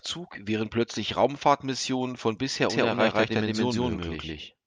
wären plötzlich Raumfahrtmissionen von bisher unerreichter Dimension möglich.